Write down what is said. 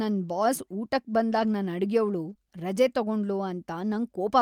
ನನ್ ಬಾಸ್ ಊಟಕ್ ಬಂದಾಗ್ ನನ್ ಅಡುಗೆಯವ್ಳು ರಜೆ ತಗೊಂಡ್ಳು ಅಂತ ನಂಗ್ ಕೋಪ